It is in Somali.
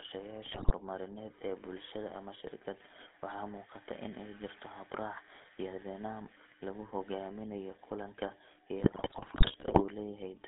qorshayaasha horumarineed ee bulshada ama shirkad. Waxaa muuqata in ay jirto hab-raac iyo nidaam lagu hogaaminayo kulanka, iyadoo qof kasta uu leeyahay